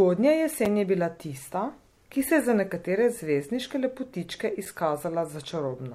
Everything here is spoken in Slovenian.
Zgodnja jesen je bila tista, ki se je za nekatere zvezdniške lepotičke izkazala za čarobno.